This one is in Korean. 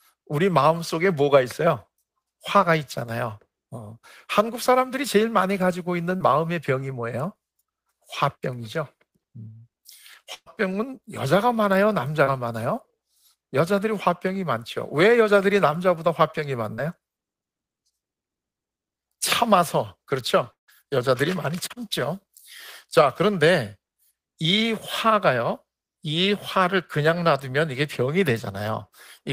우리 마음 속에 뭐가 있어요? 화가 있잖아요. 어. 한국 사람들이 제일 많이 가지고 있는 마음의 병이 뭐예요? 화병이죠. 음. 화병은 여자가 많아요, 남자가 많아요? 여자들이 화병이 많죠. 왜 여자들이 남자보다 화병이 많나요? 참아서 그렇죠? 여자들이 많이 참죠. 자, 그런데 이 화가요. 이 화를 그냥 놔두면 이게 병이 되잖아요.